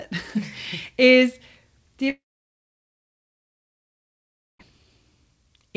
is the